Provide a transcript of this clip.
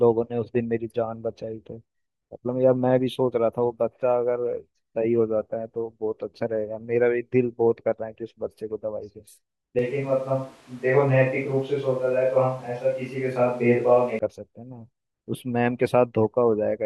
लोगों ने उस दिन मेरी जान बचाई तो मतलब यार मैं भी सोच रहा था वो बच्चा अगर सही हो जाता है तो बहुत अच्छा रहेगा मेरा भी दिल बहुत कर रहा है कि उस बच्चे को दवाई दे लेकिन मतलब देखो नैतिक रूप से सोचा जाए तो हम ऐसा किसी के साथ भेदभाव नहीं कर सकते ना उस मैम के साथ धोखा हो जाएगा